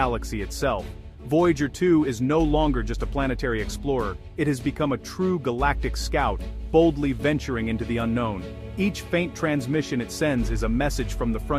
galaxy itself. Voyager 2 is no longer just a planetary explorer, it has become a true galactic scout, boldly venturing into the unknown. Each faint transmission it sends is a message from the